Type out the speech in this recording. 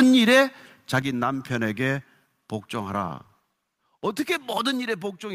일에 자기 남편에게 복종하라. 어떻게 모든 일에 복종이